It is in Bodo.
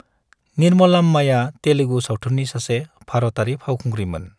निर्मलाम्माया तेलुगु सावथुननि सासे भारतारि फावखुंग्रिमोन।